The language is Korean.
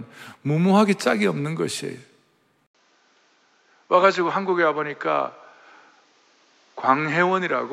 무모하기 짝이 없는 것이에요. 와가지고 한국에 와보니까 광해원이라고